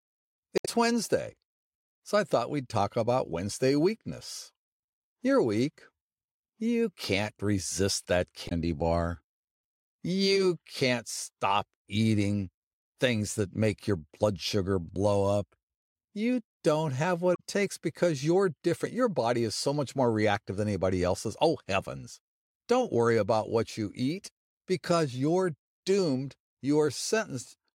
It's Wednesday, so I thought we'd talk about Wednesday weakness. You're weak. You can't resist that candy bar. You can't stop eating things that make your blood sugar blow up. You don't have what it takes because you're different. Your body is so much more reactive than anybody else's. Oh, heavens. Don't worry about what you eat because you're doomed you are sentenced